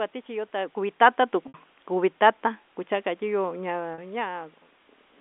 tichiyo takuvi tata tuku kuvi tata kucha'a katyiyo tuku ña ña